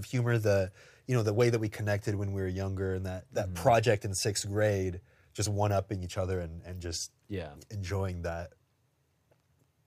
of humor, the you know, the way that we connected when we were younger and that that mm project in sixth grade, just one upping each other and, and just yeah. enjoying that